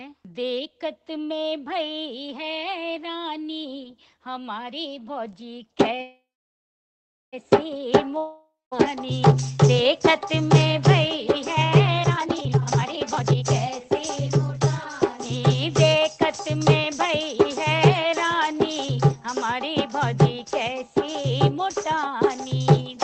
है देखत में भई है रानी हमारी भौजी कैसी मोटानी देखत में